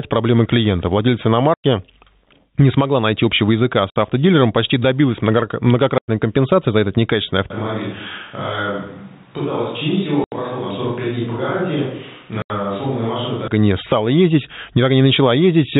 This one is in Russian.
проблемы клиента. Владельцы на марке не смогла найти общего языка с автодилером, почти добилась многократной компенсации за этот некачественный автомобиль. Э, пыталась чинить его, прошло там 45 дней по гарантии, э, сломанная машина так и не стала ездить, не так и не начала ездить,